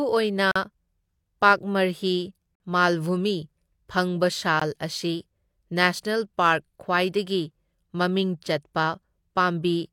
ꯑꯣꯏꯅ ꯄꯥꯛꯃꯔꯍꯤ ꯃꯥꯜꯚꯨꯃꯤ ꯐꯪꯕ ꯁꯥꯜ ꯑꯁꯤ ꯅꯦꯁꯅꯦꯜ ꯄꯥꯔꯛ ꯈ꯭ꯋꯥꯏꯗꯒꯤ ꯃꯃꯤꯡ ꯆꯠꯄ ꯄꯥꯝꯕꯤ